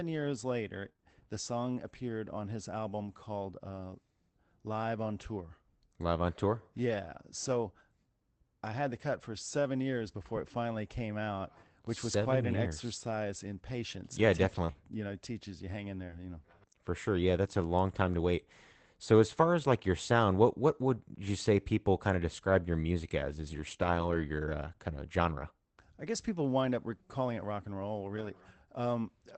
years later, the song appeared on his album called uh, "Live on Tour." Live on tour? Yeah. So I had the cut for seven years before it finally came out, which was seven quite an years. exercise in patience. Yeah, te- definitely. You know, teaches you hang in there. You know, for sure. Yeah, that's a long time to wait. So as far as like your sound, what what would you say people kind of describe your music as? Is your style or your uh, kind of genre? I guess people wind up calling it rock and roll. Really, um,